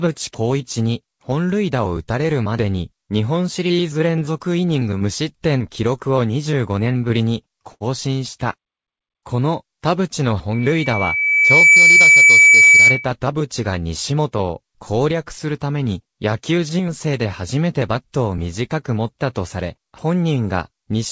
淵光一に本塁打を打たれるまでに、日本シリーズ連続イニング無失点記録を25年ぶりに更新した。この田淵の本塁打は、長距離打者として知られた田淵が西本を攻略するために、野球人生で初めてバットを短く持ったとされ、本人が西